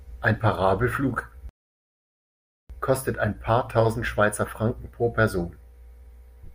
Ein Parabelflug kostet ein paar tausend Schweizer Franken pro Person.